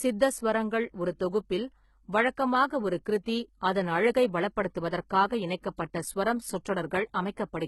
சித்தஸ்வரங்கள் ஒரு தொகுப்பில், வழக்கமாக ஒரு கிருத்தி, அதன் அழகை வளப்படுத்துவதற்காக இணைக்கப்பட்ட சுவரம் சொற்றொடர்கள் அமைக்கப்படுகின்றன.